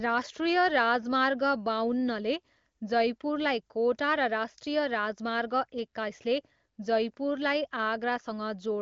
राष्ट्रिय राजमार्ग बाउन्नले जयपुरलाई कोटा र राष्ट्रिय राजमार्ग एक्काइसले जयपुरलाई आगरासँग